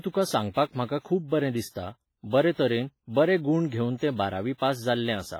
तुका सांगपाक म्हाका खूब बरें दिसता, बरे तरेन, बरे गूण घेवन तें बारावी पास जाल्लें आसा.